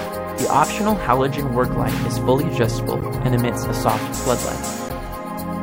The optional halogen work light is fully adjustable and emits a soft floodlight.